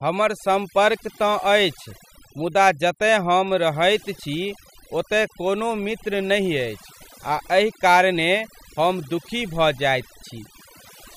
हमर सम्पर्क तँ अछि मुदा जतय हम रहैत छी ओतय कोनो मित्र नहि अछि आ एहि कारणेँ हम दुःखी भऽ जाइत छी।